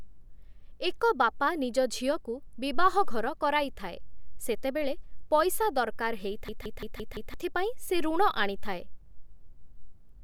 ଏକ ବାପା ନିଜ ଝିଅକୁ ବିବାହଘର କରିଥାଏ, ସେତେବେଳେ ପଇସା ଦରକାର ହୋଇଥାଏ ସେଥିପାଇଁ ସେ ଋଣ ଆଣିଥାଏ ।